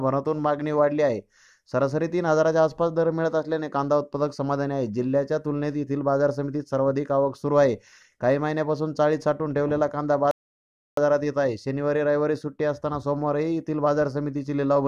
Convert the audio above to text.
देशभरातून मागणी वाढली आहे सरासरी तीन हजाराच्या आसपास दर मिळत असल्याने कांदा उत्पादक समाधानी आहे जिल्ह्याच्या तुलनेत येथील बाजार समितीत सर्वाधिक आवक सुरू आहे काही महिन्यापासून चाळीस साठवून ठेवलेला कांदा बाजारात येत आहे शनिवारी रविवारी सुट्टी असताना सोमवारही येथील बाजार समितीचे लिलाव